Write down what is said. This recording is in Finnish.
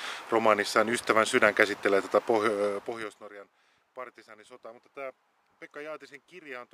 romaanissaan Ystävän sydän käsittelee tätä Pohjois-Norjan partisaanisotaa. Mutta tämä Pekka Jaatisen kirja on